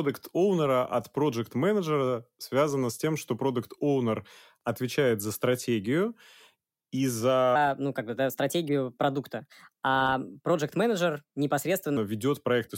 продукт оунера от проект менеджера связано с тем, что продукт оунер отвечает за стратегию и за, ну, как бы, да, стратегию продукта. А project менеджер непосредственно ведет проект из